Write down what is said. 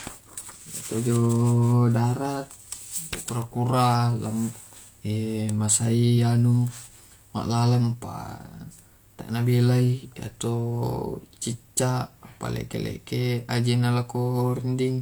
kura-kura kan di kita bawammo si anui sibatenggeng batenggeng anunna banuanna na mabanda na bawa yamito na tae na belai lari yake awelangi kan deng